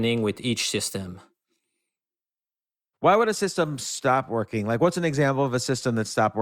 happening with each system why would a system stop working like what's an example of a system that stopped